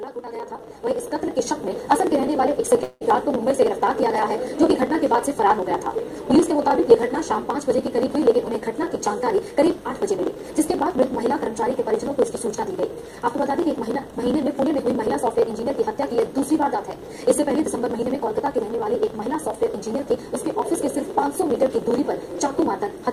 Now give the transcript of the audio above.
छोड़ा गया था वही इस कत्ल के शक में असम के रहने वाले एक सिक्योरिटी गार्ड को मुंबई से गिरफ्तार किया गया है जो कि घटना के बाद से फरार हो गया था पुलिस के मुताबिक ये घटना शाम पांच बजे के करीब हुई लेकिन उन्हें घटना की जानकारी करीब आठ बजे मिली जिसके बाद मृत महिला कर्मचारी के परिजनों को इसकी सूचना दी गई आपको बता दें कि एक महीने में पुणे में हुई महिला सॉफ्टवेयर इंजीनियर की हत्या की यह दूसरी वारदात है इससे पहले दिसंबर महीने में कोलकाता के रहने वाली एक महिला सॉफ्टवेयर इंजीनियर की उसके ऑफिस के सिर्फ पांच मीटर की दूरी पर चाकू मारकर